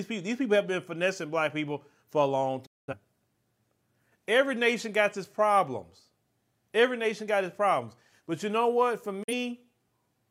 these people. These people have been finessing black people for a long time. Every nation got its problems. Every nation got its problems. But you know what? For me